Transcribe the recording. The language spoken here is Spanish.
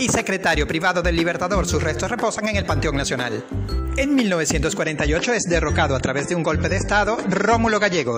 y secretario privado del Libertador. Sus restos reposan en el Panteón Nacional. En 1948 es derrocado a través de un golpe de Estado Rómulo Gallegos